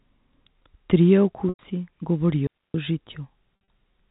Trije okusi govorijo sožitju.